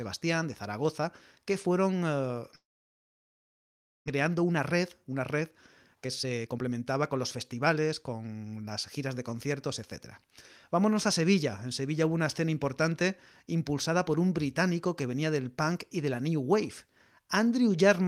Sebastián, de Zaragoza, que fueron eh, creando una red, una red que se complementaba con los festivales, con las giras de conciertos, etc. Vámonos a Sevilla. En Sevilla hubo una escena importante impulsada por un británico que venía del punk y de la New Wave. Andrew